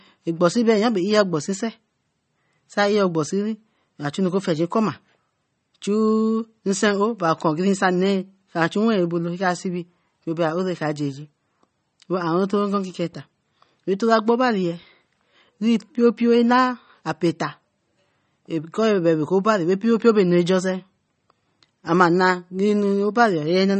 ogbosin bae ogbosin sey sai eya ogbosinri ba churi ekan ofiegin koma chu nsan oou bae ke anu nee kra chu wen abolo raka sibi, mpio aroo akajeje we aru torun kiken eta etora gbobanye with piopiorana apeta abekor kor obari we piopio bey ne joer sey amana nini